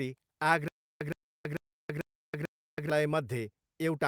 आगरा मुख्यालयमध्ये एउटा